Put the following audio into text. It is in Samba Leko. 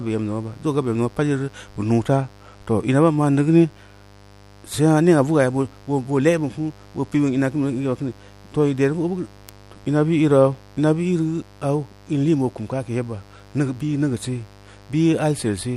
ba em zongna ba zogeu ga bu em zongna ba pad yere bu nuu taa, too ina ban ma’n neu geu ni, sengna nea ruga yaa boo lebin kunu boo pī’ bin ina kini, pī’ bin ina kini, too ī deereu kunu obu gu ina bu ī’ reu aa, bu ī’reu geu au in liin bu oo kun ka’keu yebba, bu ī’ neugeud sel, bu ī’ alsel see,